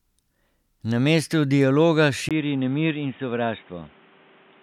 Namesto dialoga širi nemir in sovraštvo.